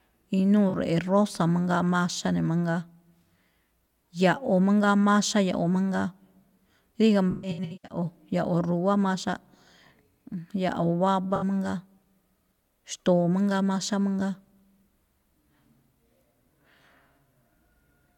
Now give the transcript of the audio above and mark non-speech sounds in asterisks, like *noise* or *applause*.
*hesitation* inúu re̱ꞌe̱ rosa mangaa maxa ne̱ mangaa, ya̱ꞌwo̱ mangaa maxa ya̱ꞌwo̱ mangaa, ríga̱ mbaꞌa inii ya̱ꞌwo̱, ya̱ꞌwo̱ ru̱wá maxaꞌ, ya̱ꞌwo̱ waba mangaa, xto̱o̱ mangaa maxa mangaa.